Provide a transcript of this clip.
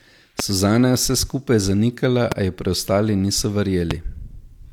Suzana je vse skupaj zanikala, a ji preostali niso verjeli.